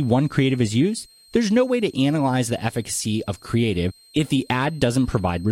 one creative is used, there's no way to analyze the efficacy of creative if the ad doesn't provide